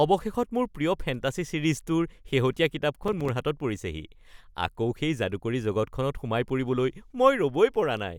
অৱশেষত মোৰ প্ৰিয় ফেণ্টাছী ছিৰিজটোৰ শেহতীয়া কিতাপখন মোৰ হাতত পৰিছেহি! আকৌ সেই যাদুকৰী জগতখনত সোমাই পৰিবলৈ মই ৰ'বই পৰা নাই! (বন্ধু